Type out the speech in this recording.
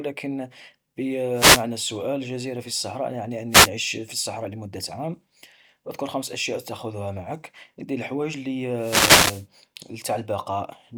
ولكن ب بمعنى السؤال، الجزيرة في الصحراء يعني أني نعيش في الصحراء لمدة عام. أذكر خمس أشياء تأخذها معك، ندي الحوايج اللي لتع البقاء،